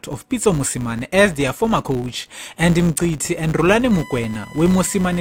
of Pitso Mosimane as their former coach and Mngqithi and Rhulani Mokwena were Mosimane's